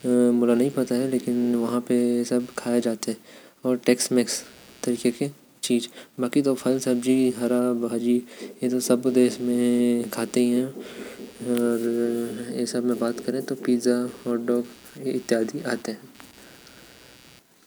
तलल समान आएल।